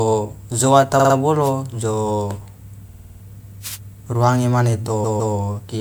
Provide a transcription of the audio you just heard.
joata bolo jo ruange mane to kia